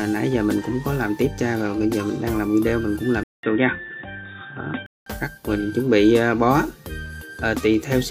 nãy giờ mình cũng có làm tiếp cha và bây giờ mình đang làm video mình cũng làm tiếp tục nha đó, cắt mình chuẩn bị ờ, bó à, tùy theo